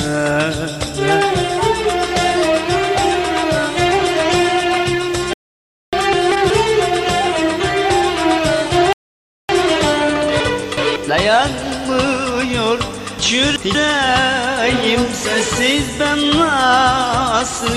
Dayanmıyor hiç yüreğim sessiz ben nasıl